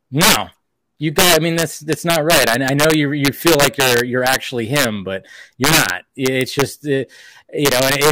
no, you got i mean that's that's not right I, I, know you you feel like you're you're actually him but you're not it's just it, uh, you know and it,